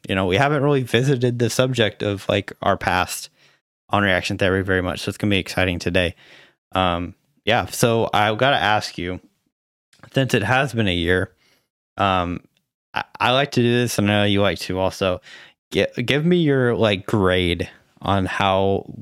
you know we haven't really visited the subject of like our past on reaction therapy very much. So it's gonna be exciting today. Um, yeah. So I've got to ask you, since it has been a year, um, I, I like to do this, and I know you like to also. Give, give me your like grade on how